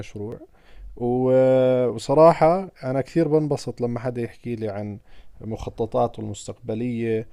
مشروع و- وصراحة انا كثير بنبسط لما حدا يحكي لي عن مخططاته المستقبلية